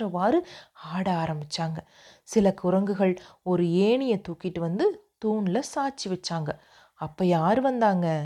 ஏற்றவாறு ஆட ஆரம்பித்தாங்க சில குரங்குகள் ஒரு ஏணியை தூக்கிட்டு வந்து தூணில் சாட்சி வச்சாங்க அப்போ யார் வந்தாங்க